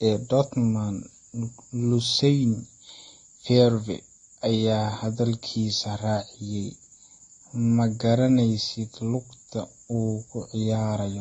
ee Dortmund Lucien Favre ayaa hadalkiisa raaciyay: “Ma garanaysid lugta uu ku ciyaarayo.